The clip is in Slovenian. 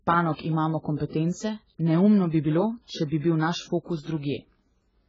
panog imamo kompetence, neumno bi bilo, če bi bil naš fokus drugje.